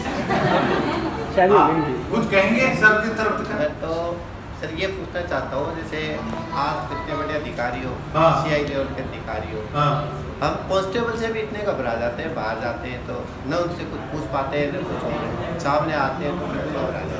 हाँ। चाहिए हाँ। कुछ कहेंगे सर की तरफ मैं तो सर ये पूछना चाहता हूँ जैसे आप कितने बड़े अधिकारी हो सी आई लेवल के अधिकारी हो हाँ। हम कॉन्स्टेबल से भी इतने घबरा जाते हैं बाहर जाते हैं तो न उनसे कुछ पूछ पाते हैं न कुछ सामने आते हैं तो घबरा जाते